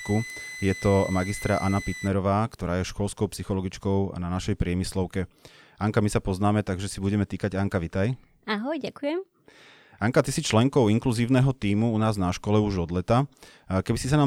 Je to magistra Anna Pitnerová, ktorá je školskou psychologičkou na našej priemyslovke. Anka, my sa poznáme, takže si budeme týkať. Anka, vitaj. Ahoj, ďakujem. Anka, ty si členkou inkluzívneho týmu u nás na škole už od leta. Keby si sa nám